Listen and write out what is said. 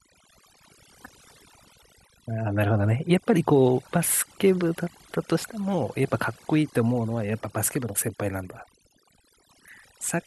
あー、なるほどね。やっぱりこう、バスケ部だったとしても、やっぱかっこいいと思うのは、やっぱバスケ部の先輩なんだ。サッ